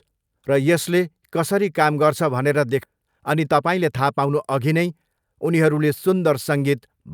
र यसले कसरी काम गर्छ भनेर अनि तपाईँले थाहा पाउनुअघि नै उनीहरूले सुन्दर सङ्गीत